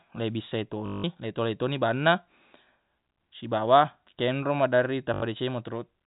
leibissai toni leitollai toni banna sibawa kenro maderri tafadecengi motoroq